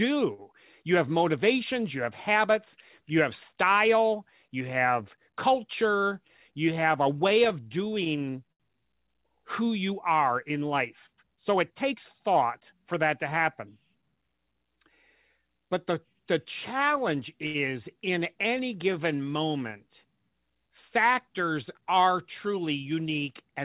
do. You have motivations, you have habits, you have style, you have culture, you have a way of doing who you are in life. So it takes thought for that to happen. But the, the challenge is in any given moment, factors are truly unique